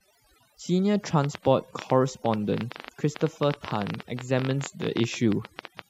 senior transport correspondent Christopher Tan examines the issue